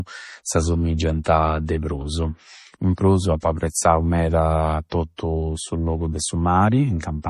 s'assommiggianta de prusu. In prusu appu apprezzau meda tottu su logu de su mari, in